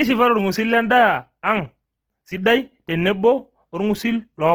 Ekishipa tolng'usil lendaa ang' sidai tenebo olngusil